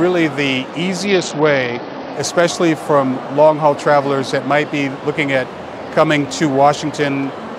really the easiest way, especially from long haul travelers that might be looking at coming to Washington